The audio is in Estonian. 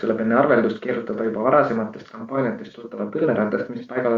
tuleb enne arveldust keerutada juba varasematest kampaaniatest tuttavat õnneratast, mis